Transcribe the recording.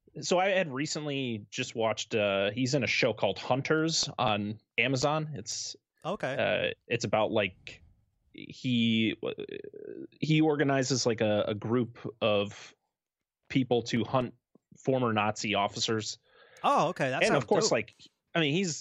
So I had recently just watched. uh He's in a show called Hunters on Amazon. It's Okay. Uh, it's about like he he organizes like a, a group of people to hunt former Nazi officers. Oh, okay. that's and of course, dope. like I mean, he's